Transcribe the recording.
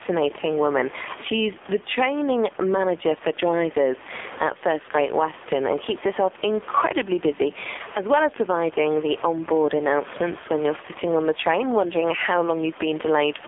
fascinating woman. She's the training manager for drivers at First Great Western and keeps herself incredibly busy, as well as providing the onboard announcements when you're sitting on the train wondering how long you've been delayed